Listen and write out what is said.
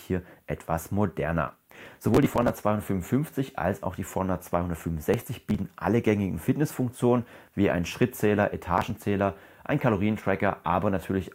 hier etwas moderner. Sowohl die Forna 255 als auch die Forna 265 bieten alle gängigen Fitnessfunktionen wie einen Schrittzähler, Etagenzähler, ein Kalorientracker, aber natürlich